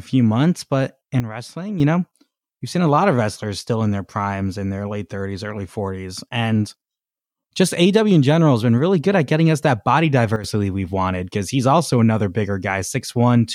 few months, but in wrestling, you know, you've seen a lot of wrestlers still in their primes in their late 30s, early 40s, and just AW in general has been really good at getting us that body diversity we've wanted because he's also another bigger guy 6'1,